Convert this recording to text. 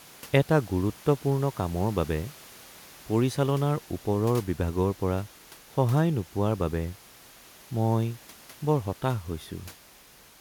এটা গুৰুত্বপূৰ্ণ কামৰ বাবে পৰিচালনাৰ ওপৰৰ বিভাগৰ পৰা সহায় নোপোৱাৰ বাবে মই বৰ হতাশ হৈছোঁ।